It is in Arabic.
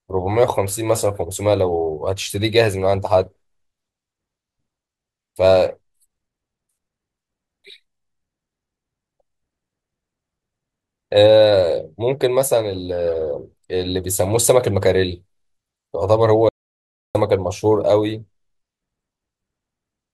450 مثلا 500 لو هتشتريه جاهز من عند حد ف آه، ممكن مثلا ال- اللي بيسموه السمك المكاريلي يعتبر هو السمك المشهور قوي